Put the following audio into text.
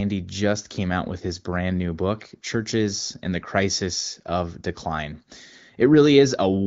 Andy just came out with his brand new book, Churches and the Crisis of Decline. It really is a